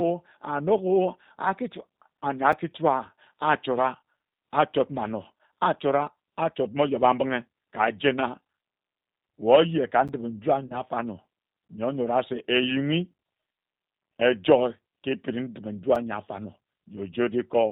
anokoo akichu ane akichowa achora achod manor achora achod ojebambinghe kajena wae oje ka ndipe-nju anyi afonor nyor oyorase eringhi ejoer ka ekpini ndipe-nju anyi afanor wae oji oji kor